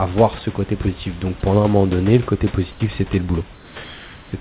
avoir ce côté positif. Donc pendant un moment donné, le côté positif c'était le boulot. C'était